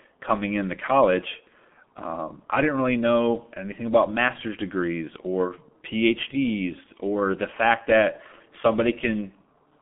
coming into college, um, I didn't really know anything about master's degrees or PhDs or the fact that somebody can